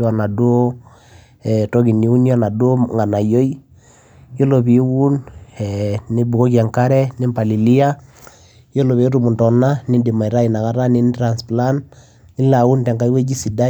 enaduo eh toki niunie enaduo ng'anayioi yiolo piun eh nibukoki enkare nimpalilia yiolo petum intona nindim aitai inakata nin transpant nilo aun tenkae wueji sidai